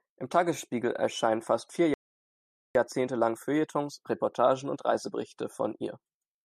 Im Tagesspiegel erscheinen fast vier Jahrzehnte lang Feuilletons, Reportagen und Reiseberichte von ihr.